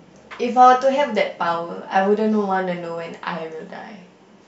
if I were to have that power I wouldn't know want to know when I will die